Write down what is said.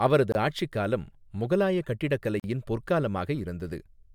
அவரது ஆட்சிக்காலம் முகலாய கட்டிடக்கலையின் பொற்காலமாக இருந்தது.